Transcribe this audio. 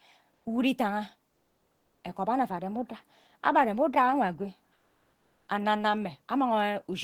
uruiganghe egop annin ava arem uda abe arem uda ewe akwe anno anno ame amang ghe ushi